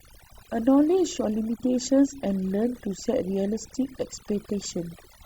acknowledge your limitations and learn to set realistic expectations